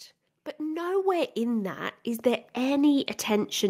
But nowhere in that is there any attention